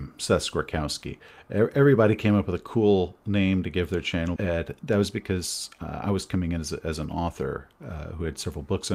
Seth Skorkowsky. Everybody came up with a cool name to give their channel, And that was because uh, I was coming in as, a, as an author uh, who had several books